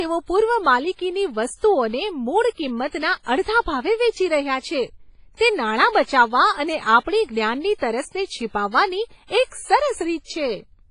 તેઓ પૂર્વ માલિકીની વસ્તુઓને મૂળ કિંમતના અડધા ભાવે વેચી રહ્યા છે. તે નાણાં બચાવવા અને આપણી જ્ઞાનની તરસને છીપાવવાની એક સરસ રીત છે.